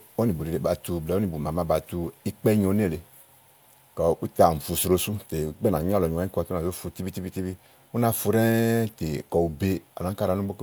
ówò nì bùɖíɖe ba tu blɛ̀ɛ ówò nì bù máma ba tu ikpɛ́ nyo nélèe kɔ ú tàmì fu sro sú tè ú nà nyáàlɔ nyoà tè à ná áŋkaɖàá nu ígbɔké